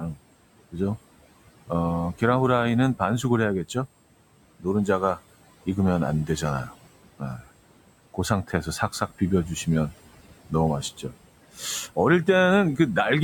그죠? 어, 계란 후라이는 반숙을 해야겠죠? 노른자가 익으면 안 되잖아요. 네. 그 상태에서 싹싹 비벼주시면 너무 맛있죠. 어릴 때는 그